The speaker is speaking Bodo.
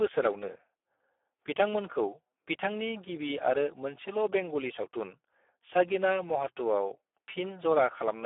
बोसोरावनो, बिथांमोनखौ बिथांनि गिबि आरो मोनसेल' बेंगली सावथुन सगीना माहात'आव फिन ज'रा खालामनाय